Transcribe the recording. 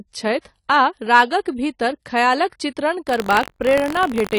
छथि आ रागक भीतर खयालक चित्रण करबाक प्रेरणा भेटैत